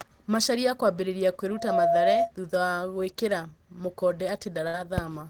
Macharia kwambĩrĩria kwĩruta Mathare thutha wa gũĩkĩra mũkonde atĩ ndarathama.